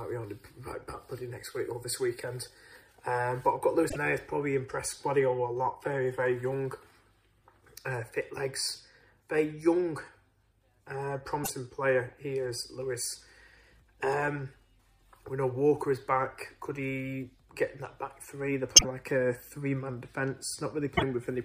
might be on the right back bloody next week or this weekend. Um, but I've got Lewis in there. probably impressed Guardiola a lot. Very, very young. Uh, fit legs. Very young, uh, promising player. He is, Lewis. Um, we know Walker is back. Could he get in that back three? They're playing like a three-man defence. Not really playing with any